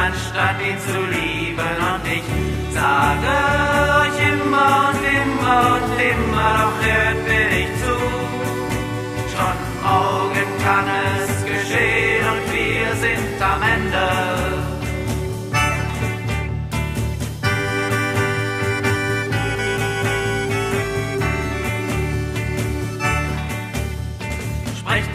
anstatt ihn zu lieben.